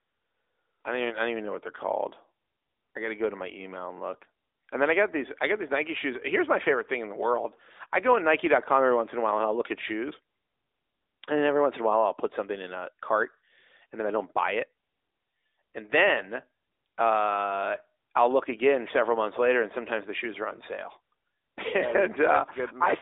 I don't even I don't even know what they're called. I got to go to my email and look. And then I got these I got these Nike shoes. Here's my favorite thing in the world. I go on Nike.com every once in a while and I'll look at shoes. And then every once in a while I'll put something in a cart and then I don't buy it. And then uh, I'll look again several months later and sometimes the shoes are on sale. and is, uh, I